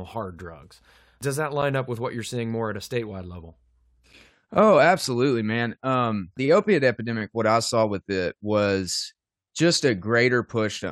hard drugs. Does that line up with what you're seeing more at a statewide level? Oh, absolutely, man. Um, the opiate epidemic, what I saw with it was just a greater push to